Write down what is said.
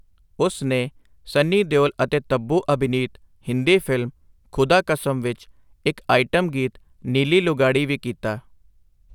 ਉਸ ਨੇ ਸੰਨੀ ਦਿਓਲ ਅਤੇ ਤੱਬੂ ਅਭਿਨੀਤ ਹਿੰਦੀ ਫਿਲਮ ਖੁਦਾ ਕਸਮ ਵਿੱਚ ਇੱਕ ਆਈਟਮ ਗੀਤ ਨੀਲੀ ਲੁਗਾੜੀ ਵੀ ਕੀਤਾ।